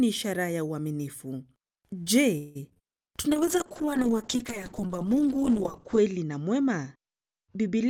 ni ishara ya uaminifu. Je, tunaweza kuwa na uhakika ya kwamba Mungu ni wa kweli na mwema? Bibilia